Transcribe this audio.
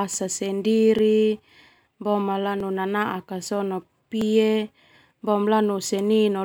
sendiri lanu nanaak sona pie lanu seni no